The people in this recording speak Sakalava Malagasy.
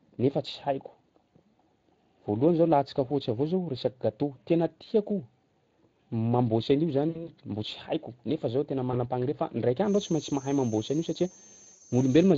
nefa tsy haiko, voalohany zao alantsika ohatsy avao zao resaky gâteau, tena tiako io, mamboatsy an'io zany mbo tsy haiko nefa zaho tena manam-panirià fa ndraiky andro aho tsy maintsy mahay mamboatsy an'io satsia gny olombelo ma